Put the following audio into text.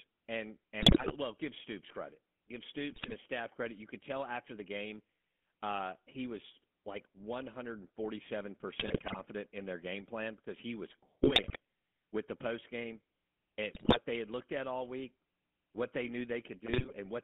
and and uh, well, give Stoops credit. Give Stoops and his staff credit. You could tell after the game, uh, he was like 147% confident in their game plan because he was quick with the post game at what they had looked at all week, what they knew they could do, and what